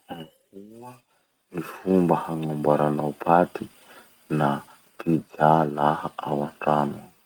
Ahoa gny fomba hagnamboarano paty na pizza laha ao antrano?